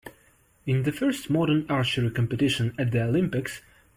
In the first modern archery competition at the Olympics,